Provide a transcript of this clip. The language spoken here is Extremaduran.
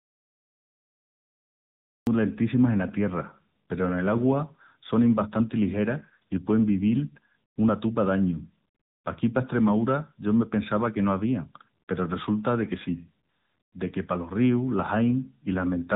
protegi. lentíssimas en tierra, peru nel augua sonin bastanti ligeras i puein vivil una tupa d'añus. Paquí pa Estremaúra yo me pensava que no avían peru resulta de que sí, de que palos ríus las ain i las mentamus